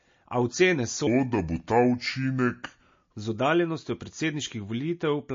A ocene so, da bo ta učinek z oddaljenostjo predsedniških volitev